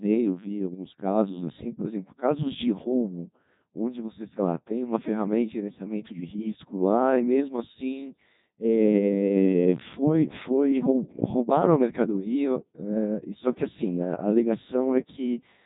lidei, eu vi alguns casos assim, por exemplo, casos de roubo onde você, sei lá, tem uma ferramenta de gerenciamento de risco lá e mesmo assim é, foi, foi roubaram a mercadoria é, e só que assim a, a alegação é que